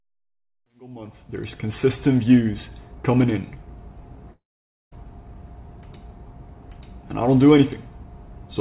every single month there's consistent views coming in. And I don't do anything.